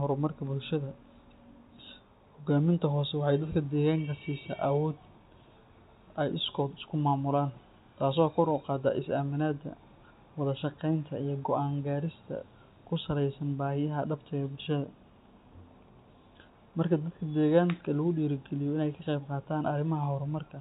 horumarka bulshada. Hoggaaminta hoose waxay dadka deegaanka siisaa awood ay iskood isu maamulaan, taasoo kor u qaadda is-aaminida, wada shaqeynta iyo go’aan gaarista ku saleysan baahiyaha dhabta ah ee bulshada. Marka dadka deegaanka lagu dhiirrigeliyo inay ka qayb qaataan arrimaha horumarka